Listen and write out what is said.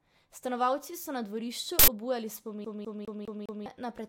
Stanovalci so na dvorišču obujali spomine na